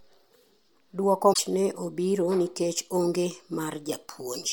Duoko ne obiro nikech ong'e mar japuonj.